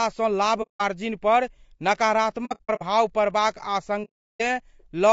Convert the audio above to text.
लाभ मार्जिन पर नकारात्मक प्रभाव पड़बाक आशंका केँ लय